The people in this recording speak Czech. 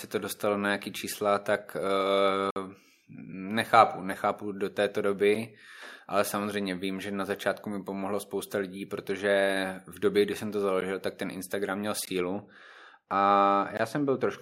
se to dostalo na jaký čísla, tak e, nechápu, nechápu do této doby, ale samozřejmě vím, že na začátku mi pomohlo spousta lidí, protože v době, kdy jsem to založil, tak ten Instagram měl sílu a já jsem byl trošku